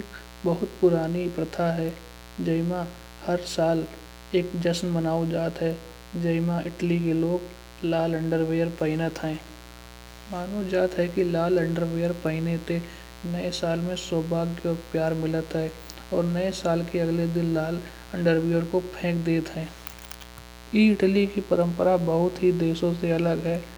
बहुत पुराने प्रथा है। जय मा हर साल एक जस्न मनाओ जात है। जय मा इटली के लोग लाल अंडरवियर पहनत हाय। मनो जात है कि लाल अंडरवियर पहने ते नये साल में सौंभाग्य और प्यार मिलत है। और नये साल के अगले दिन लाल अंडरवियर को फेक देत है। ए इटली की परम्परा बहुत ही देशों से अलग है